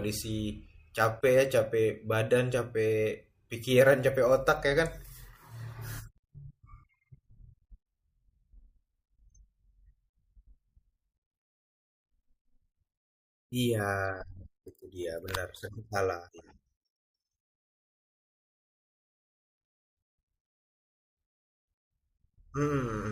kondisi capek ya, capek badan, capek pikiran, capek otak ya kan? Iya, itu dia benar, sering salah. Hmm,